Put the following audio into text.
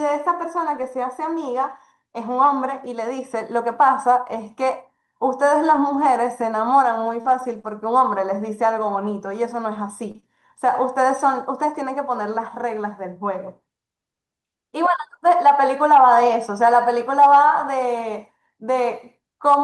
de esa persona que se hace amiga, es un hombre y le dice, lo que pasa es que ustedes las mujeres se enamoran muy fácil porque un hombre les dice algo bonito y eso no es así. O sea, ustedes son, ustedes tienen que poner las reglas del juego. Y bueno, entonces la película va de eso, o sea, la película va de, de